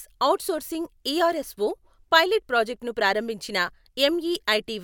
out sourcing ERSO pilot project ను ప్రారంభించిన MeitY